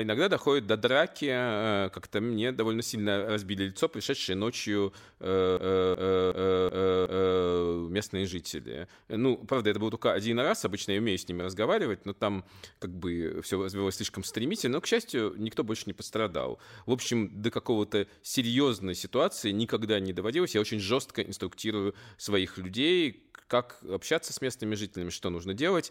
иногда доходит до драки, э, как-то мне довольно сильно разбили лицо пришедшие ночью местные жители. Ну, правда, это был только один раз, обычно я умею с ними разговаривать, но там как бы все развивалось слишком стремительно, но, к счастью, никто больше не пострадал. В общем, до какого-то серьезного серьезной ситуации никогда не доводилось. Я очень жестко инструктирую своих людей, как общаться с местными жителями, что нужно делать.